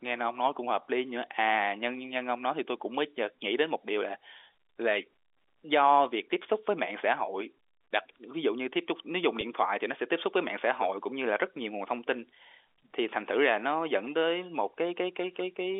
nghe ông nói cũng hợp lý nữa à nhân nhân ông nói thì tôi cũng mới chợt nghĩ đến một điều là là do việc tiếp xúc với mạng xã hội đặc ví dụ như tiếp xúc nếu dùng điện thoại thì nó sẽ tiếp xúc với mạng xã hội cũng như là rất nhiều nguồn thông tin thì thành thử là nó dẫn tới một cái cái cái cái cái